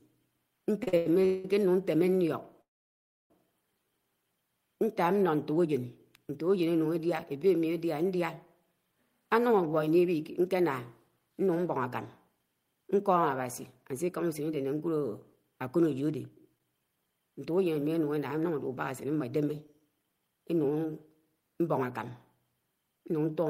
nteméke ñun nteme ñliok, ñtap ñno ñtok-ejen, ñtok-ejen eñun édia, ebemi ãdia, ãdia, anun ãgwo̱ ini iwiki ñnah ãkennah ñung ñko̱m̃, ñko̱m Awasi ásikãnã usén ide ñna ku̱d ạko̱nõje áde, nto̱k-jen ãmi anu̱n ẽdeme, enun ébo̱n àkam ñun ñto̱ho̱